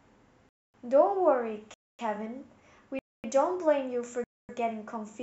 don't worry Kevin we don't blame you for getting